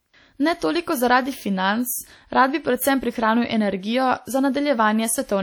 Ne toliko zaradi financ, rad bi predvsem prihranil energijo za nadaljevanje svetovnega